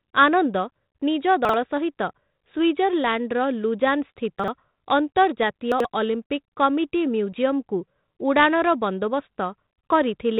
ଆନନ୍ଦ ନିଜ ଦଳ ସହିତ ସ୍ୱିଜରଲାଣ୍ଡର ଲୁଜାନ୍‌ ସ୍ଥିତ ଅନ୍ତର୍ଜାତୀୟ ଅଲିମ୍ପିକ୍ କମିଟି ମ୍ୟୁଜିୟମ୍‌କୁ ଉଡ଼ାଣର ବନ୍ଦୋବସ୍ତ କରିଥିଲେ